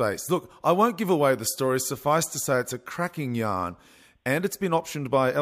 space. Look, I won't give away the story. Suffice to say, it's a cracking yarn, and it's been optioned by